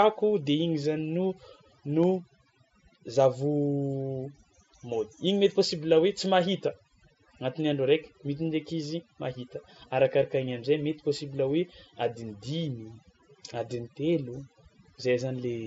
tiàko de igny zany no no za vao môdy, igny mety possible hoe tsy mahita agnatin'ny andro araiky mety ndraiky izy mahita, arakaraka igny am'zay mety possible hoe adiny dimy, adiny telo zay zany le